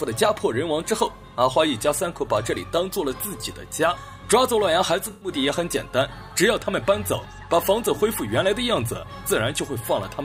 的家破人亡之后。阿花一家三口把这里当做了自己的家，抓走老杨孩子的也很简单，只要他们搬走，把房子恢复原来的样子，自然就会放了他